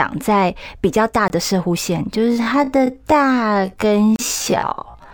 长在比较大的护腺，就是它的大跟小